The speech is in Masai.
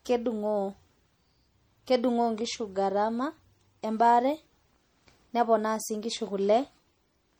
kedungoo kedungoo nkishu ngarama embaare neponaa sii kule